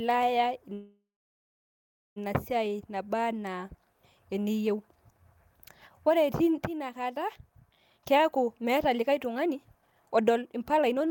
ayaplaaya ina siai nabaana eniyieu. Ore teina kata kiaku meetae likae tung`ani odol impala imomok